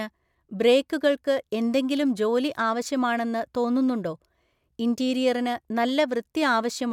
ബ്രേക്കുകൾക്ക് എന്തെങ്കിലും ജോലി ആവശ്യമാണെന്ന് തോന്നുന്നുണ്ടോ, ഇന്റീരിയറിന് നല്ല വൃത്തി ആവശ്യമുണ്ടെങ്കിൽ,